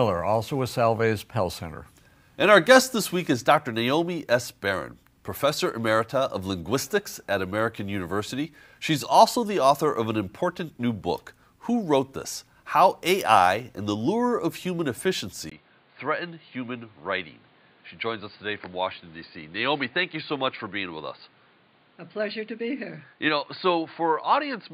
Miller, also with Salve's Pell Center. And our guest this week is Dr. Naomi S. Baron, Professor Emerita of Linguistics at American University. She's also the author of an important new book, Who Wrote This? How AI and the Lure of Human Efficiency Threaten Human Writing. She joins us today from Washington, D.C. Naomi, thank you so much for being with us. A pleasure to be here. You know, so for audience